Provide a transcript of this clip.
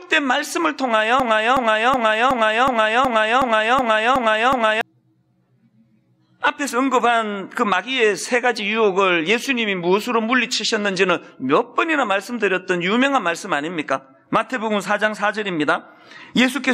말씀을 통하여 앞에서 언급한 그 마귀의 세 가지 유혹을 예수님이 무엇으로 물리치셨는지는 몇 번이나 말씀드렸던 유명한 말씀 아닙니까? 마태복음 4장 4절입니다. 예수께서